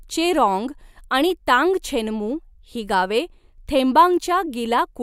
चेरॉंग आणि तांगछेनमू ही गावे थेंबांगच्या गिला